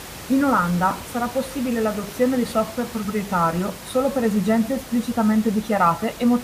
In Olanda sarà possibile l'adozione di software proprietario solo per esigenze esplicitamente dichiarate e